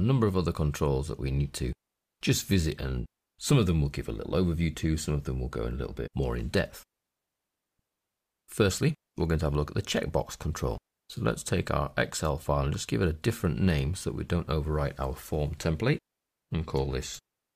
number of other controls that we need to just visit and some of them we'll give a little overview to, some of them we'll go in a little bit more in depth. Firstly, we're going to have a look at the checkbox control. So let's take our Excel file and just give it a different name so that we don't overwrite our form template and call this